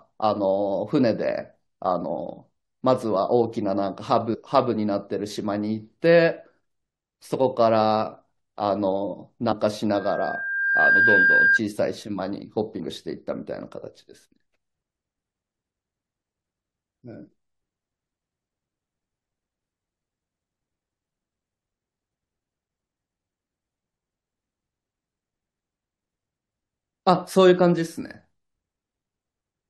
あの、船で、あの、まずは大きななんかハブ、ハブになってる島に行って、そこからあの南下しながらあのどんどん小さい島にホッピングしていったみたいな形ですね。うんあ、そういう感じですね。